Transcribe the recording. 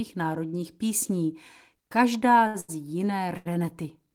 národních písní, každá z jiné renety.